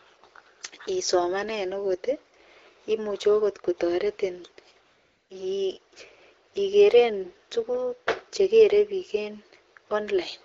isomanen okot akomuche kotaretin igeren tuguk cheakere bik en online